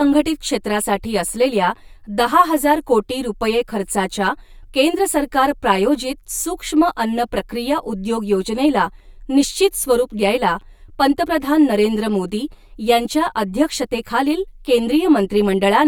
असंघटित क्षेत्रासाठी असलेल्या दहा हजार कोटी रुपये खर्चाच्या केंद्र सरकार प्रायोजित सूक्ष्म अन्न प्रक्रिया उद्योग योजनेला निश्चित स्वरूप द्यायला पंतप्रधान नरेंद्र मोदी यांच्या अध्यक्षतेखालील केंद्रीय मंत्रिमंडळाने